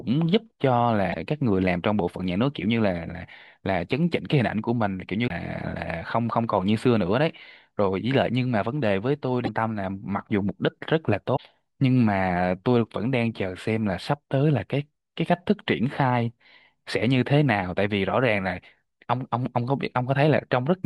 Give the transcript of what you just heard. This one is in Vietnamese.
cũng giúp cho là các người làm trong bộ phận nhà nước kiểu như là là, là chấn chỉnh cái hình ảnh của mình kiểu như là là không không còn như xưa nữa đấy rồi với lại nhưng mà vấn đề với tôi quan tâm là mặc dù mục đích rất là tốt nhưng mà tôi vẫn đang chờ xem là sắp tới là cái cái cách thức triển khai sẽ như thế nào tại vì rõ ràng là ông ông ông có biết ông có thấy là trong rất